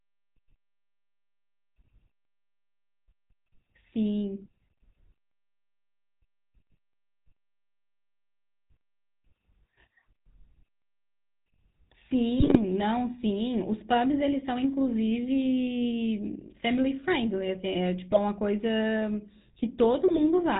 Sim, Sim, não, sim. Os pubs, eles são, inclusive, family friendly, assim, é tipo é uma coisa que todo mundo